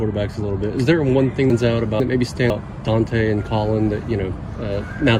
quarterbacks a little bit, is there one thing that maybe stands out about Dante and Collin that you know uh, now